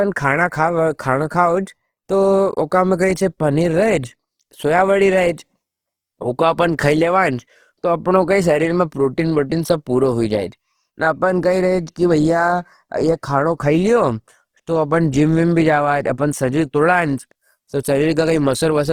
अपना खाना खाओज, तो उका में कहीचे पनीर रहेज, सोयावडी रहेज, उका अपना खैलेवाज, तो अपना उका सहरील में प्रूटीन, ब्रूटीन सब पूरो हुई जाएज। न अपना कही रहेज, कि भाईया एक खानो खैलियो, तो अपना जिम्में भी जाओज। अपना सर्जी तोड़ाँज, सो सर्जी का काई मसल मसल